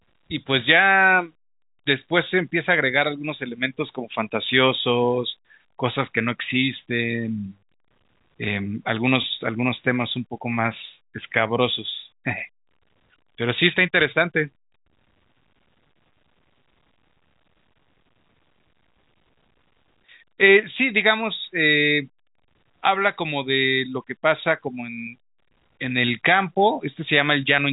y pues ya después se empieza a agregar algunos elementos como fantasiosos, cosas que no existen, em, algunos, algunos temas un poco más escabrosos. Pero sí está interesante. Eh, sí, digamos, eh, habla como de lo que pasa como en, en el campo. Este se llama El Llano en